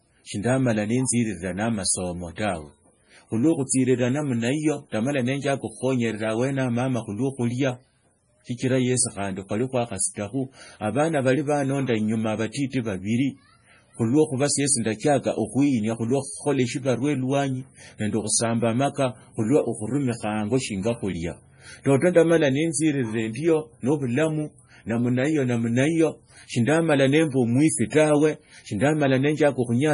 shindaamala ninzirira na amasomo tawe khulwa khutsiriraa namna hiyo ndamala ninjiaka khukhanyera obwene yaba mama khulwa khulia sichira gesi khandi khwali khwakha sutakha abana balii banyondaa inyuma abatiti babili khulwa siesi ndatsiaka okhuenia khulwa khukhula eshibarua elwanyi nende okhusamba amakaa khurwa okhurumikha onyo shina khulia tato ndamala ninziraa endio nobulamu namna hiyo namna hiyo shindamala nambaa omwifi tawe shindamala nenjiaka khunyasia